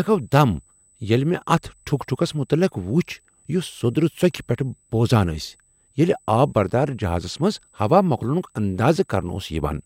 گوٚو دم ییٚلہ مےٚ اتھ ٹھک ٹھکس متعلق وُچھ یس سوٚدرٕ ژکہ پیٹھٕ بوزان ٲسۍ ییٚلہ آب بردار جہازس منٛز ہوا مۄکلٕنُک اندازہ کرنہٕ اوس یوان۔